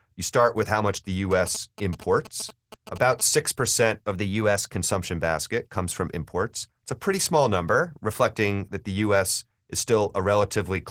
You start with how much the U.S. imports. About 6% of the U.S. consumption basket comes from imports. It's a pretty small number, reflecting that the U.S is still a relatively